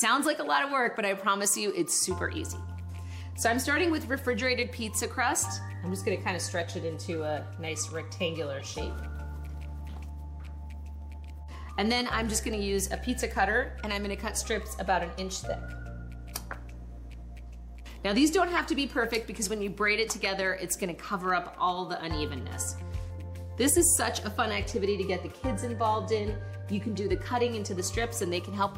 sounds like a lot of work, but I promise you it's super easy. So I'm starting with refrigerated pizza crust. I'm just gonna kind of stretch it into a nice rectangular shape. And then I'm just gonna use a pizza cutter, and I'm gonna cut strips about an inch thick. Now these don't have to be perfect because when you braid it together, it's gonna cover up all the unevenness. This is such a fun activity to get the kids involved in. You can do the cutting into the strips and they can help